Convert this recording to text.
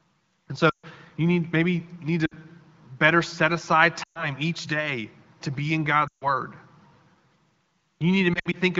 And so you need maybe need to better set aside time each day to be in God's word. You need to maybe think